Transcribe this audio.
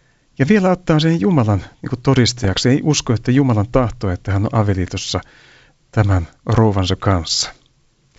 Ja vielä ottaa sen Jumalan niin todistajaksi. Ei usko, että Jumalan tahto, että hän on aviliitossa tämän rouvansa kanssa.